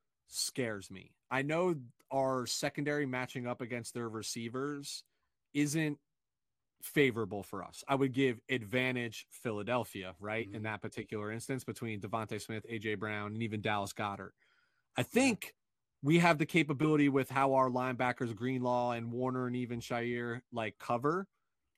scares me. I know our secondary matching up against their receivers isn't favorable for us. I would give advantage Philadelphia, right? Mm-hmm. In that particular instance between DeVonta Smith, AJ Brown, and even Dallas Goedert. I think we have the capability with how our linebackers Greenlaw and Warner and even Shire like cover.